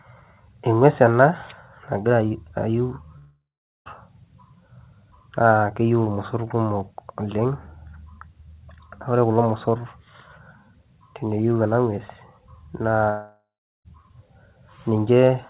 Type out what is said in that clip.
Eng'ues ena nagiraa aiyuu aa keiyeu emiisoor kumook oleng ore kuloo mosoor teneiyeu ana ng'ues ninchee